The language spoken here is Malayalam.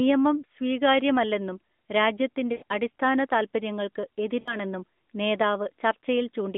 നിയമം സ്വീകാര്യമല്ലെന്നും രാജ്യത്തിൻറെ അടിസ്ഥാന താത്പര്യങ്ങൾക്ക് എതിരാണെന്നും നേതാവ് ചർച്ചയിൽ